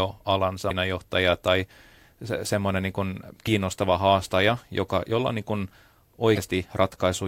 jo alansa markkinajohtaja tai se, semmoinen niin kuin kiinnostava haastaja, joka, jolla on niin kuin oikeasti ratkaisu